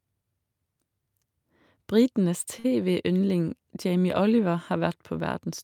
Britenes tv-yndling Jamie Oliver har vært på verdensturné.